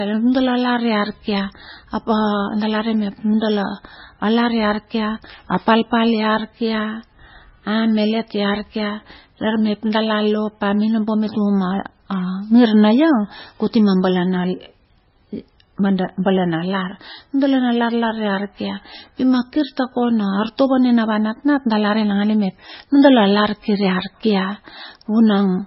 nundala lar ia arkia, ap dalare mep nundala lar ia arkia, a palpal ia arkia, a malet ia arkia, lar mep dala lopa a minobo mituma ma ngir na lang, kuti ma bala na lar. Nundala na larlar la arkia. pima kirta kona artovo nina va natnat, dalarei nakandi mep nundala lar kir ia arkia. Vunang